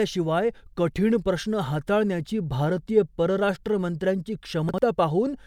घेतल्याशिवाय कठीण प्रश्न हाताळण्याची भारतीय परराष्ट्र मंत्र्यांची क्षमता पाहून